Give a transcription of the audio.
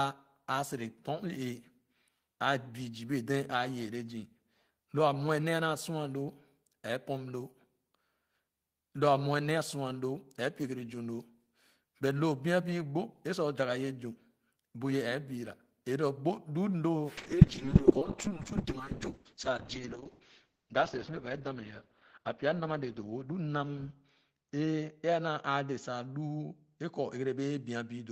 aã sere tɔr é a bü zii bee dɛɛ a yererɛ zü lo a muɛ nee a naa lo é pum loo lo a muɛ nee a sua loo é pi ɛrɛ zün loo but loo bɛ bü gbo é se o zugah ye zün bu yɛ ɛɛ biira e-lu gbo lu lof a zii nu loo kɔ su nu su zima ye zün sa zi ye loo dap serɛ si kɔ é dam mɛ ah a pya nam a lo doo wo lu nam é e ana aa dee sa nu é kɔ ɛgɛrebee bien bü